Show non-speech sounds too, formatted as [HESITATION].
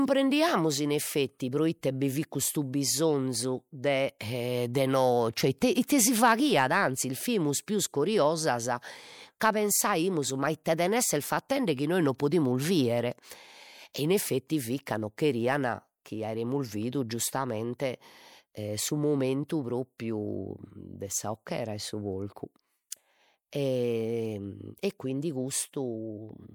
cumprendiamus in effetti, proite bi fit custu bisonzu de e de no cioè ite ite si faghiat, anzi fimus pius curiosas ca pensaimus ma ite den esser fattende chi nois non podimus bider, e in effetti fit ca no cherian chi aeremus bidu giustamente [HESITATION] su momentu propriu de sa 'occhera 'e su polcu e e quindi custu